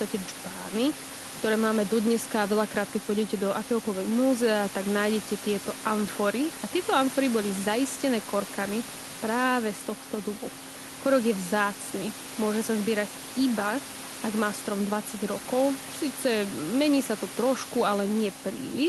džbány, ktoré máme dneska Veľakrát, keď pôjdete do akéhokoľvek múzea, tak nájdete tieto amfory. A tieto amfory boli zaistené korkami práve z tohto dubu. Korok je vzácny. Môže sa zbierať iba ak má strom 20 rokov. Sice mení sa to trošku, ale nie príliš.